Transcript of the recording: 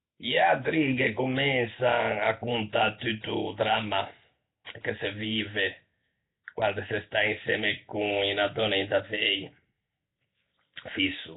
I atri ghe comensan à contâ tutto o dramma che se vive quande se sta insemme con unna dònna in davei, fisso,